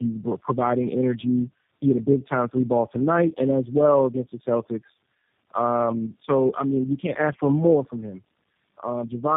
he's providing energy. He had a big time three ball tonight, and as well against the Celtics. Um, so I mean, you can't ask for more from him. Um,